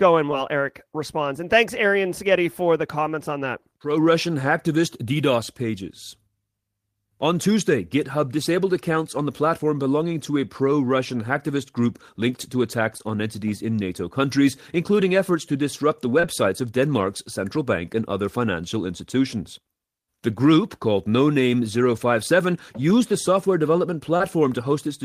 going while Eric responds. And thanks, Arian Sagetti, for the comments on that. Pro Russian hacktivist DDoS pages. On Tuesday, GitHub disabled accounts on the platform belonging to a pro Russian hacktivist group linked to attacks on entities in NATO countries, including efforts to disrupt the websites of Denmark's central bank and other financial institutions. The group, called NoName057, used the software development platform to host its